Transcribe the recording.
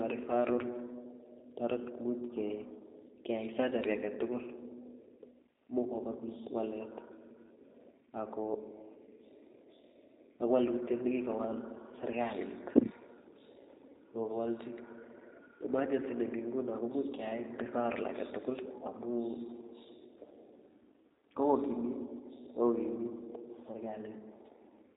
referral kokotoret imuch keai surgery aketugul amu kokobit walet ako walutiet nekikowal serikalit kokowalchi emergency nemii nguno komuch keai eng referral aketugul amu kokokimit kokokimit serikalit.